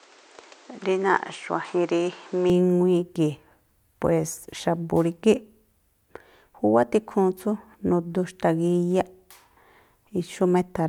Rí náa̱ꞌ xuajin rí míŋuíí gii̱ꞌ, pues xa̱bu̱ rígíꞌ, khúwá tikhuun tsú nudu xtagíyáꞌ, xúmá e̱tha̱